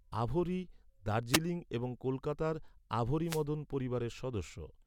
আভরী, দার্জিলিং এবং কলকাতার আভরী মদন পরিবারের সদস্য।